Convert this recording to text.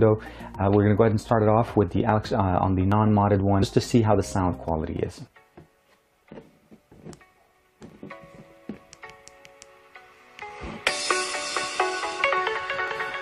Skrindo. Uh, we're gonna go ahead and start it off with the Alex uh, on the non-modded one, just to see how the sound quality is.